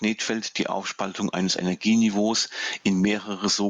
Magnetfeld die Aufspaltung eines Energieniveaus in mehrere